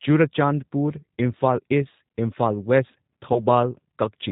Churachandpur Imphal east Imphal west ꯊꯧꯕꯥꯜ ꯀꯛꯆꯤꯡ